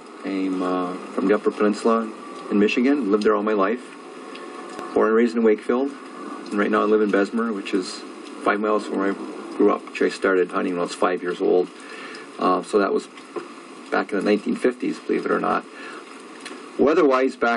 I'm uh, from the Upper Peninsula in Michigan. Lived there all my life. Born and raised in Wakefield. And right now I live in Bessemer, which is five miles from where I grew up, which I started hunting when I was five years old. Uh, so that was back in the 1950s, believe it or not. Weather-wise, back